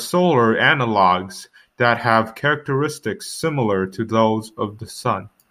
solar analogs that have characteristics similar to those of the Sun.